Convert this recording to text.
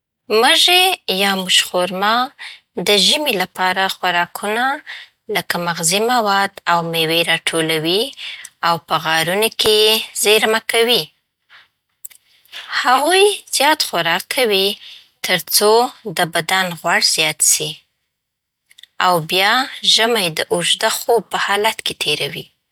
مږی یاموش‌خرما د ژمي لپاره خوراکونه لکه مغزي مواد او مېوې راټولوي او په غارونو کې یې زېرمه کوي. هغوی زیات خوراک کوي ترڅو د بدن غوړ زیات سي، او بیا ژمی د اوږده خوب په حالت کې تېروي.